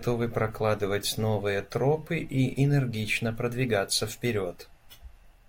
готовы прокладывать новые тропы и энергично продвигаться вперед.